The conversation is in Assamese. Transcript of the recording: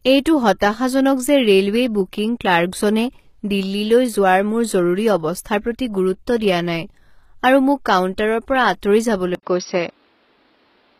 এইটো হতাশাজনক যে ৰে'লৱে' বুকিং ক্লাৰ্কজনে দিল্লীলৈ যোৱাৰ মোৰ জৰুৰী অৱস্থাৰ প্ৰতি গুৰুত্ব নাই দিয়া আৰু মোক কাউণ্টাৰৰ পৰা আঁতৰি যাবলৈ কৈছে।